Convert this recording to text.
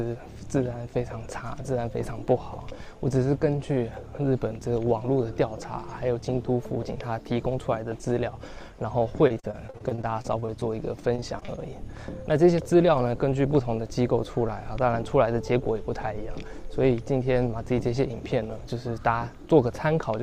治安非常差、治安非常不好，我只是根据日本这网络的调查，还有京都府警他提供出来的资料。然后会诊跟大家稍微做一个分享而已。那这些资料呢，根据不同的机构出来啊，当然出来的结果也不太一样。所以今天把自己这些影片呢，就是大家做个参考就